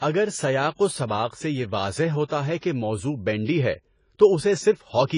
اگر سیاق و سباق سے یہ واضح ہوتا ہے کہ موضوع بینڈی ہے، تو اسے صرف 'ہاکی'